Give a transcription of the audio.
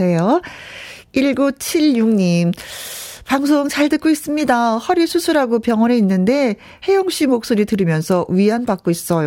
다니세요. 1976님. 방송 잘 듣고 있습니다. 허리 수술하고 병원에 있는데 혜영 씨 목소리 들으면서 위안 받고 있어요.